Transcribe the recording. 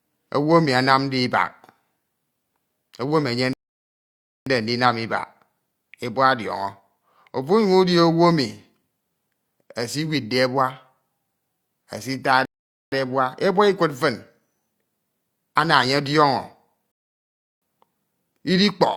owu emi andmdee ibaki. Owu emi ayande ndnam e ibak ebua ọdọñọ. Ofo unyuñ údi owu emi esiwidde ebua esiwidde ebua, ebua ikud fín ana enye ọdọñọ. idikpok,